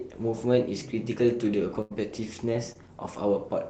movement is critical to the competitiveness of our port